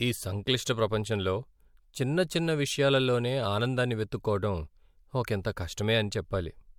ఈ సంక్లిష్ట ప్రపంచంలో చిన్న చిన్న విషయాలలోనే ఆనందాన్ని వెతుక్కోవడం ఒకింత కష్టమే అని చెప్పాలి.